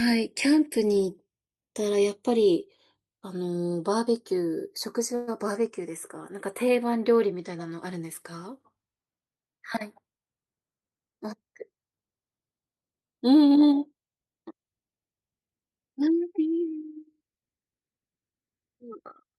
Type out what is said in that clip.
はい、キャンプに行ったら、やっぱり、あのーバーベキュー、食事はバーベキューですかなんか定番料理みたいなのあるんですかはい。あうんうん。うん